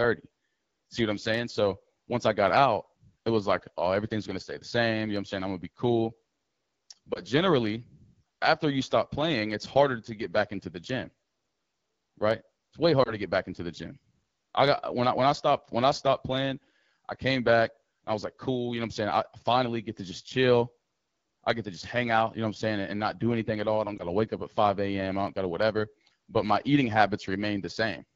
230. See what I'm saying? So once I got out, it was like, oh, everything's gonna stay the same. You know what I'm saying? I'm gonna be cool. But generally, after you stop playing, it's harder to get back into the gym. Right? It's way harder get back into the gym. I got when I when I stopped when I stopped playing, I came back and I was like, cool, you know what I'm saying? I finally get to just chill. I get to just hang out, you know what I'm saying, and, and not do anything at all. I don't gotta wake up at 5 a.m. I don't gotta whatever. But my eating habits remained the same.